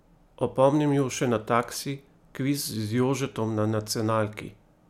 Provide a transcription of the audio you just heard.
Opomnim ju še na Taksi, kviz z Jožetom, na nacionalki.